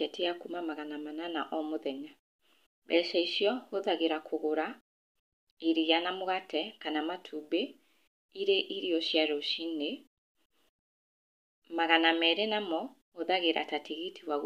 ya kuma magana manana. Mbeca icio hũthagĩra kũgũra iriia na mũgate kana matumbĩ irĩ irio cia rũcinĩ, magana merĩ namo hũthagĩra ta tigiti wa